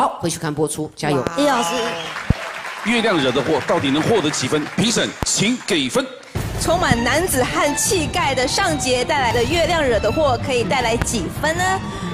好，回去看播出，加油。叶老师，月亮惹的祸到底能获得几分？评审，请给分。充满男子汉气概的尚杰带来的《月亮惹的祸》可以带来几分呢？